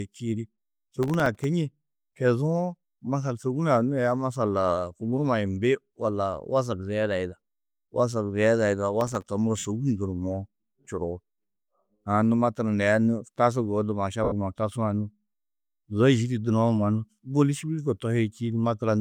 Čîidi, sôbun-ã kiñi kezuwo, masal sôbun-ã nû aya masal, kubu huma imbi walla wasag ziyeda yida. Wasag ziyeda yidawo, wasag to muro sôbun dunumoo čuruú. Aã nû matal nû aya tasu guru du maša bummaa, tasu-ã nû zo yî di dunuwo, mannu bôli sîbilko tohi čîidi matalan